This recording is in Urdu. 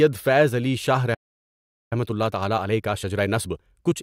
فیض علی شاہ رحمۃ اللہ تعالی علیہ کا شجرہ نسب کچھ